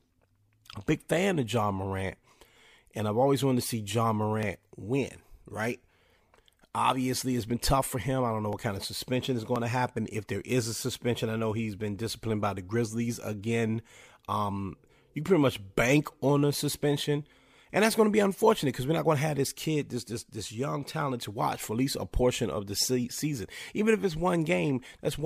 a big fan of Ja Morant, and I've always wanted to see Ja Morant win, right? Obviously, it's been tough for him. I don't know what kind of suspension is going to happen. If there is a suspension, I know he's been disciplined by the Grizzlies again. Um, you pretty much bank on a suspension. And that's going to be unfortunate because we're not going to have this kid, this this this young talent to watch for at least a portion of the se- season. Even if it's one game, that's